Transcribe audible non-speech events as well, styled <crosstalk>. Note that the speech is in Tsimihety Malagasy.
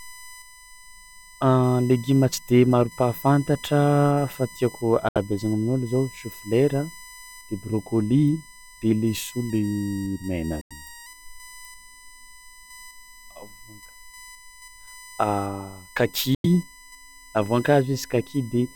<hesitation> Legioma tsy de maro mpahafantatra fa tiàko arabezagna amin'ny ôlo zao choux folera de brocoli de laiso le mena regny, voankazo <hesitation> kaki a voankazo izy kaki de